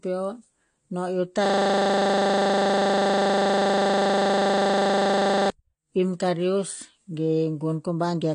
peo. Noh eo tahi, im kareos ge gon komba ge a